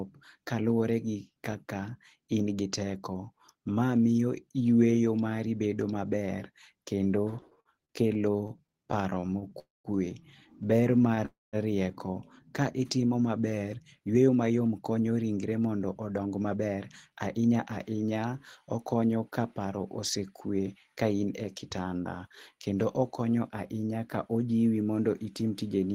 kaluwore gi kaka in gi teko. Ma miyo yueyo mari bedo maber, kendo kelo paro mokue. Ber mar rieko. Ka itimo maber, yueyo mayom konyo ringre mondo odong maber. Ahinya ahinya okonyo ka paro osekwe ka in e kitanda kendo okonyo ahinya ka ojiwi mondo itim tijeni